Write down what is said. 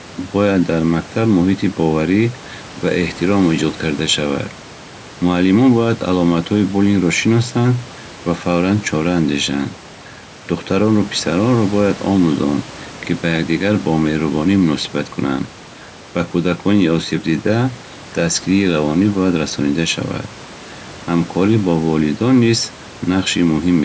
бояд дар мактаб муҳити боварӣ ва эҳтиром эҷод карда шавад. Муаллимон бояд аломатҳои буллингро шиносанд ва фавран чора андешанд. Духтарону писаронро бояд омӯзонд, ки ба якдигар бо меҳрубонӣ муносибат кунанд. Ба кӯдакони осебдида дастгирии равонӣ бояд расонида шавад. Ҳамкорӣ бо волидон низ нақши муҳим